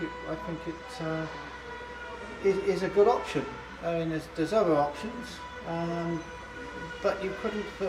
it I think it uh, is, is, a good option. I mean, there's, there's other options, um, but you couldn't for,